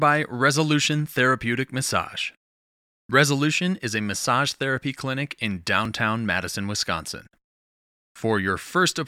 by Resolution Therapeutic Massage. Resolution is a massage therapy clinic in downtown Madison, Wisconsin. For your first